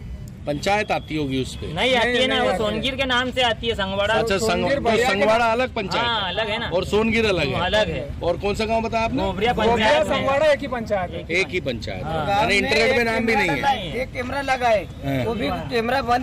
पंचायत आती होगी उस पर नहीं आती है ना वो सोनगिर के नाम से आती है संगवाड़ा अच्छा संगवाड़ा अलग पंचायत हाँ, अलग है ना और सोनगिर अलग है अलग है और कौन सा गाँव बताया आपने संगवाड़ा एक ही पंचायत एक ही पंचायत इंटरनेट हाँ। में नाम भी नहीं है एक कैमरा लगा है हाँ। वो भी कैमरा बंद